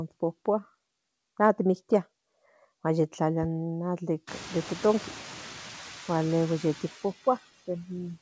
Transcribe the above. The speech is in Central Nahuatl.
puapua a ti mi tía tlalia in atol de toto qui papue